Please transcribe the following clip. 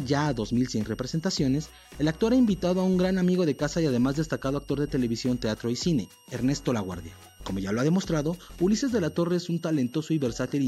ya a 2100 representaciones, el actor ha invitado a un gran amigo de casa y además destacado actor de televisión, teatro y cine, Ernesto Laguardia. Como ya lo ha demostrado, Ulises de la Torre es un talentoso y versátil